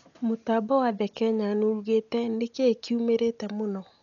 mũtambo wa The Kenyan ugiite:Nĩkĩĩ kiumĩrĩte mũno